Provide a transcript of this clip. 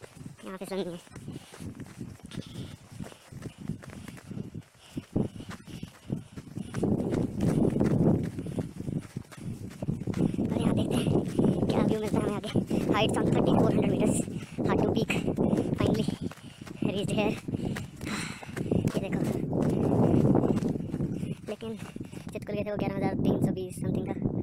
यहाँ पे सुन है और यहाँ है हमें आगे thirty four hundred metres Hatu peak finally चीज़ है ये देखो लेकिन चितकुल गए थे वो ग्यारह हज़ार तीन सौ बीस समथिंग का